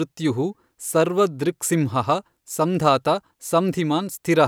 ಅಮೃತ್ಯುಃ ಸರ್ವದೃಕ್ಸಿಂಹಃ ಸಂಧಾತಾ ಸಂಧಿಮಾನ್ ಸ್ಥಿರಃ।